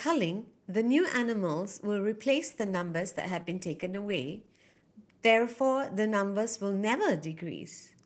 culling the new animals will replace the numbers that have been taken away therefore the numbers will never decrease